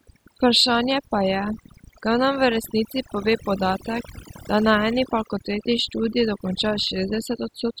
Vprašanje pa je, kaj nam v resnici pove podatek, da na eni fakulteti študij dokonča šestdeset odstotkov